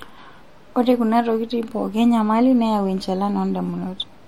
Ore kuna tokitin pooki enyamali neyau enchalan oondamunot.